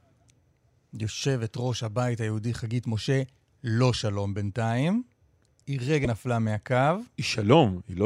יושבת ראש הבית היהודי, חגית משה, לא שלום בינתיים. היא רגע נפלה מהקו. היא שלום, היא לא